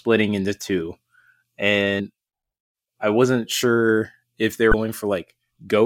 splitting into two. And I wasn't sure if they going for like goat